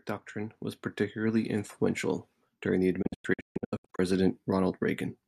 Doctrine was particularly influential during the administration of President Ronald Reagan.